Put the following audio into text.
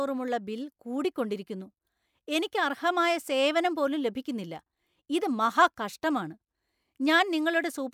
തോറുമുള്ള bill കൂടിക്കൊണ്ടിരിക്കുന്നു., എനിക്ക് അർഹമായ സേവനം പോലും ലഭിക്കുന്നില്ല. ഇത് മഹാകഷ്ടമാണ്. ഞാൻ നിങ്ങളുടെ